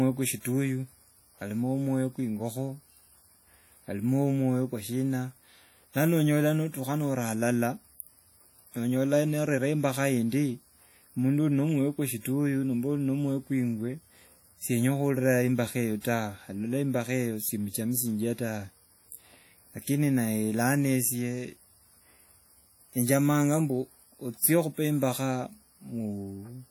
kwe esituyu, arimo we mwoyo we ing'okho, arimo we mwoyo kwa shina. Lano onyola no- tukha nora- alala nonyola norera imbakha indi mundu ori ne- omwoyo kwe shituyu nomba uri nende mwoyo kwe ingwe sienya khuurira imbakha eyo tawe, alola imbakha eyo simunjamishinja tawe. Lakini naye esye enjamanga mbu ochye okhupe imbakha mu-